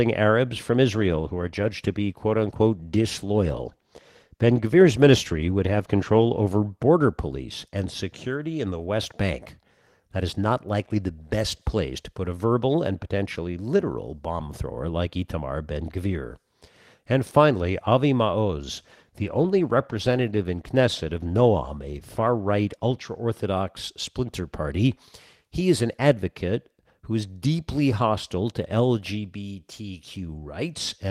Arabs from Israel who are judged to be quote unquote disloyal. Ben Gvir's ministry would have control over border police and security in the West Bank. That is not likely the best place to put a verbal and potentially literal bomb thrower like Itamar Ben Gvir. And finally, Avi Maoz, the only representative in Knesset of Noam, a far right, ultra Orthodox splinter party. He is an advocate who is deeply hostile to LGBTQ rights and